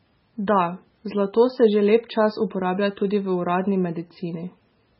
Da, zlato se že lep čas uporablja tudi v uradni medicini.